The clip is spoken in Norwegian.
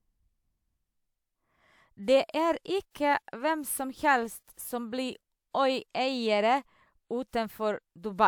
Det er ikke hvem som helst som blir øyeiere utenfor Dubai.